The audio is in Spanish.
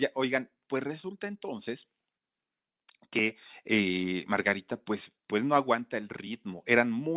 oigan, pues resulta entonces que eh, Margarita pues, pues no aguanta el ritmo. Eran